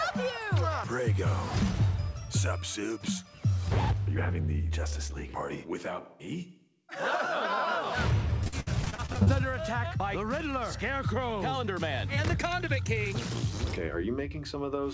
we love you! Prego. Sup, Soups? you having the Justice League party without me? Gotham's under attack by the Riddler, Scarecrow, Calendar Man, and the Condiment King. Okay, are you making some of those